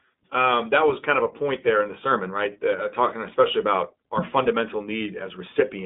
Um, that was kind of a point there in the sermon, right? Uh, talking especially about our fundamental need as recipients